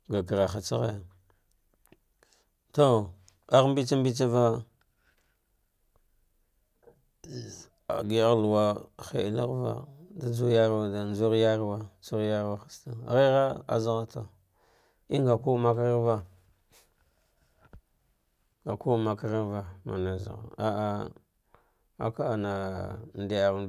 behgha grahetse ghe to ngah mbtetsa mbetsava gi ahgh luw a henava injur yarwe ɗa jaw yarwe wuɗe shig e gheghe azathta imga kude mawe ghe gheva ngavude maka gheghiva manewe zaghe ah aknɗi a run